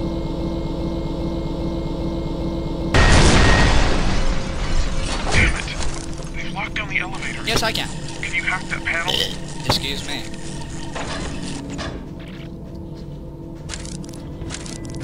the elevator. Yes, I can. Can you hack that panel? Excuse me.